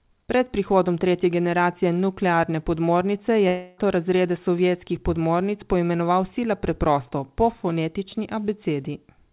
Pred prihodom tretje generacije nuklearne podmornice je Nato razrede sovjetskih podmornic poimenoval sila preprosto, po fonetični abecedi.